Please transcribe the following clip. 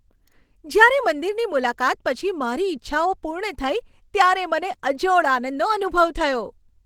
જ્યારે મંદિરની મુલાકાત પછી મારી ઇચ્છાઓ પૂર્ણ થઈ ત્યારે મને અજોડ આનંદનો અનુભવ થયો.